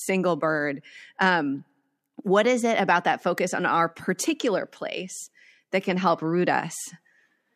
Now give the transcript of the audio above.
single bird um, what is it about that focus on our particular place that can help root us